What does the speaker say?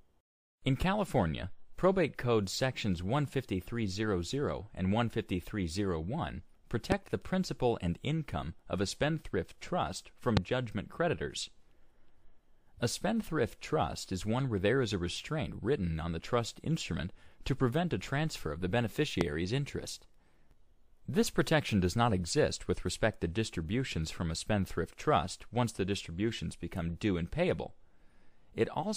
In California, Probate Code Sections 15300 and 15301 protect the principal and income of a spendthrift trust from judgment creditors. A spendthrift trust is one where there is a restraint written on the trust instrument to prevent a transfer of the beneficiary's interest. This protection does not exist with respect to distributions from a spendthrift trust once the distributions become due and payable. It also